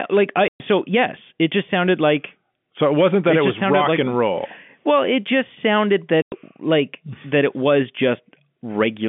like I. So yes, it just sounded like. So it wasn't that it, it was rock like, and roll. Well, it just sounded that it like that it was just regular